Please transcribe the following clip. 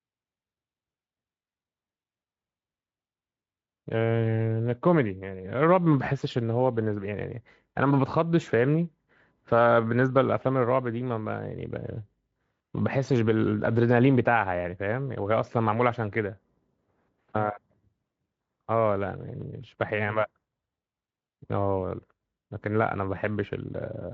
آه، الكوميدي يعني الرعب ما بحسش ان هو بالنسبه يعني, يعني انا ما بتخضش فاهمني فبالنسبه للافلام الرعب دي ما ب- يعني ب- ما بحسش بالادرينالين بتاعها يعني فاهم وهي اصلا معمول عشان كده اه آه، لا يعني مش بحب يعني بقى اه لكن لا انا ما بحبش ال-